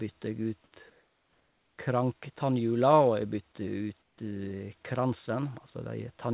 bytta jeg ut krank-tannhjula, og jeg bytta ut kransen, altså de